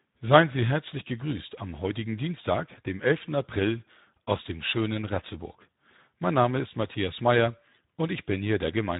Seien Sie herzlich gegrüßt am heutigen Dienstag, dem 11. April, aus dem schönen Ratzeburg. Mein Name ist Matthias Meyer und ich bin hier der